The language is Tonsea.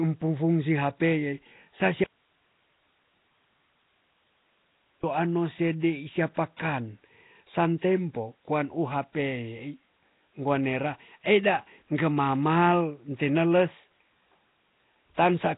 umpu fungsi hp ye sasya do ano sede i sayapa kan san tempo kuan u hp i guanera eda gemahal-mahal teneles tansa